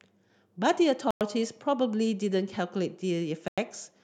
but the authorities probably didn't calculate the effects